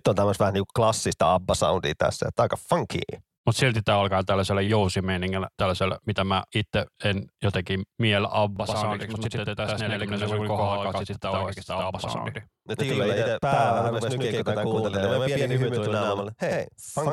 on tämmöistä vähän niin kuin klassista ABBA-soundia tässä, että aika funky. Mutta silti tämä alkaa tällaisella jousimeiningillä, tällaisella, mitä mä itse en jotenkin miellä ABBA-soundiksi, mutta sitten tässä 40 sekunnin kohdalla alkaa sitten tämä oikeasti tämä ABBA-soundi. Ja kyllä itse pää vähän rupesi nykiä, kun tämä kuunteli, Ja pieni hymy tuli naamalle. Hei,